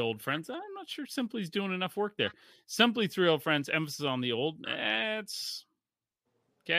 old friends. I'm not sure Simply's doing enough work there. Simply three old friends, emphasis on the old. That's eh,